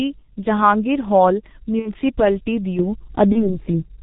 Jahangir hall municipality ਦਿਓ ਅਧੀਨ ਸੀ.